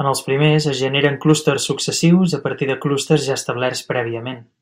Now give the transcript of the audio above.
En els primers, es generen clústers successius a partir de clústers ja establerts prèviament.